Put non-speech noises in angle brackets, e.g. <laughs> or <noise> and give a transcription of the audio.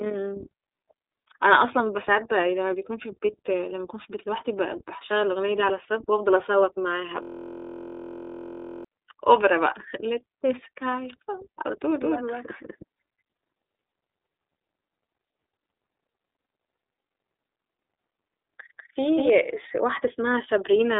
حقيقي انا اصلا بساعات بقى لما بيكون في البيت لما بكون في البيت لوحدي ب- بشغل الاغنيه دي على السب وافضل اصوت معاها اوبرا بقى <laughs> let the sky fall على طول بقى في س- واحده اسمها سابرينا